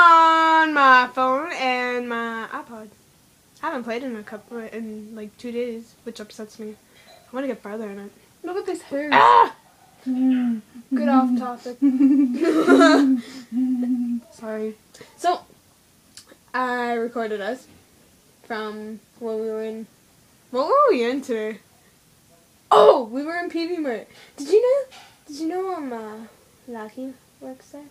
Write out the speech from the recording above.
on my phone and my iPod. I haven't played in a couple in like two days, which upsets me. I want to get farther in it. Look at this hair. Ah! Good off topic. Sorry. So, I recorded us from what we were in. What were we in today? Oh, we were in PV Mart. Did you know? Did you know um, uh, Lucky works there?